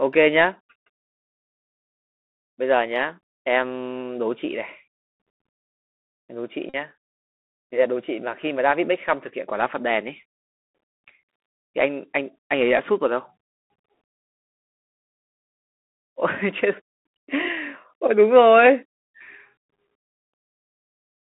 Ok nhá Bây giờ nhá Em đố chị này Em đố chị nhá Thì là đố chị mà khi mà David Beckham thực hiện quả đá phạt đền ấy Thì anh anh anh ấy đã sút vào đâu Ôi chết Ôi đúng rồi